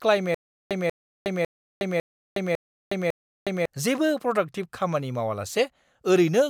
climate जेबो productive खामानि मावालासे ओरैनो